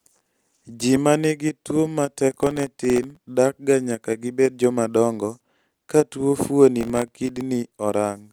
ji manigi tuwo ma tekone tin dakga nyaka gibed jomadongo ka tuwo fuoni ma kidney orang